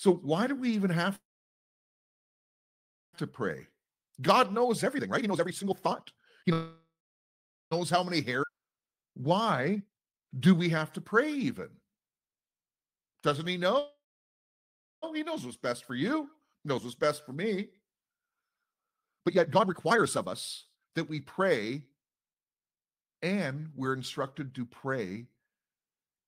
So, why do we even have to pray? God knows everything, right? He knows every single thought, He knows how many hairs Why do we have to pray even? Doesn't he know? He knows what's best for you, he knows what's best for me. But yet, God requires of us that we pray, and we're instructed to pray